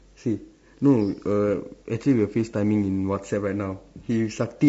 see no err actually we are facetiming in WhatsApp right now he with Sakthi